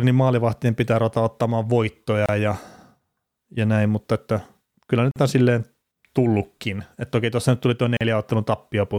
niin maalivahtien pitää ruveta ottamaan voittoja ja, ja näin, mutta että kyllä nyt on silleen tullutkin. Että toki tuossa nyt tuli tuo neljä ottelun tappioputki,